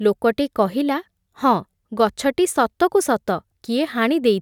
ଲୋକଟି କହିଲା, ହଁ ଗଛଟି ସତକୁ ସତ, କିଏ ହାଣି